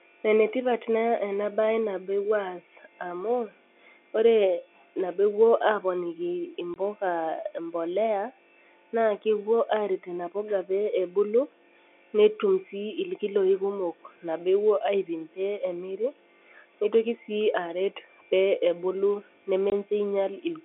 Enetipat na enabae ana pepuoi aas amu ore nabo epuoi aponiki mpuka mbolea nakepuo arik nona puka metaaebulu netum si kumok nitoki si abulu metaa ninche